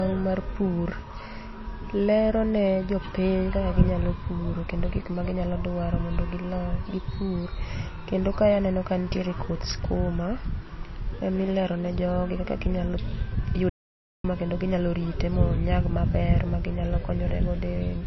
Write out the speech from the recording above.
mar pur lerone jopiny kaka ginyalo puro kendo gik maginyalodwaro mondo golo gipur kendo ka aneno ka nitiere koth skuma emilero ne jogi kaka inyalo yudo skuma kendo ginyalo rite mondo onyag maber maginyalo konyre godo e